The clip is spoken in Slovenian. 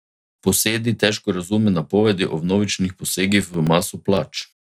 Posedi težko razume napovedi o vnovičnih posegih v maso plač.